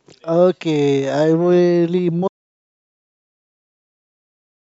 okay I will mostly